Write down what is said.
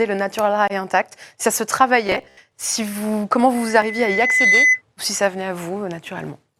le natural high intact, si ça se travaillait, si vous, comment vous arriviez à y accéder, ou si ça venait à vous naturellement.